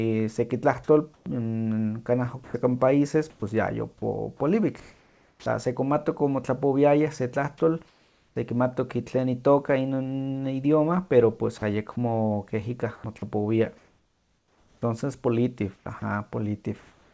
seki tlahtol kanah oksekan paises pues yayo- yayopoliwik, sa sekimatok omotlapowiayah se tlahtol sekimatok tlen itooka inon idioma pero pues ayekmo keh ikah motlapowia, tonses politiw, aha, politiw,